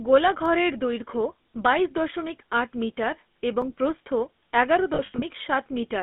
গোলাঘরের দৈর্ঘ্য বাইশ দশমিক আট মিটার এবং প্ৰস্থ এগারো দশমিক সাত মিটার।